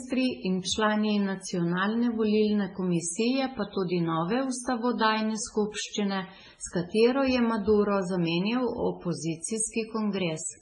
in člani nacionalne volilne komisije pa tudi nove ustavodajne skupščine, s katero je Maduro zamenjal opozicijski kongres.